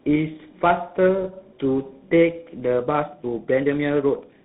IS faster to Take The Bus to Bendemeer Road